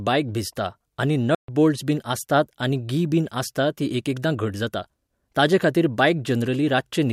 बायक भिजता, आनी nut bolts बीन आसतात आनी गी बीन आसता ती एकेकदां घट जाता. ताजेखातीर बायक जनरली रातचे